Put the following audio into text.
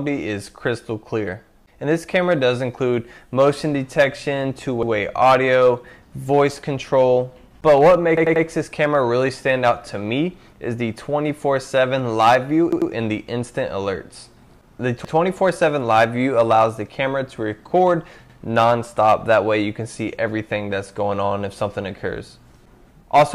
is crystal clear. And this camera does include motion detection, two-way audio, voice control. But what makes this camera really stand out to me is the 24-7 live view and the instant alerts. The 24-7 live view allows the camera to record non-stop. That way you can see everything that's going on if something occurs. Also,